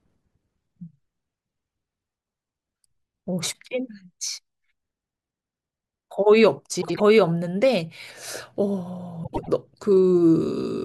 어, 쉽지는 않지. 거의 없지. 거의 없는데, 어, 너, 그,